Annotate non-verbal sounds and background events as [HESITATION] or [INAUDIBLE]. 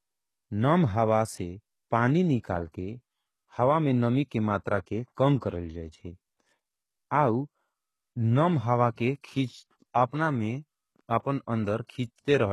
नम हावा से पानी निकाल के, हावा में नमी के मातरा के कम करल जाएजे। आउ नम हावा के [HESITATION] अपना में अपन अंदर खिचते रहल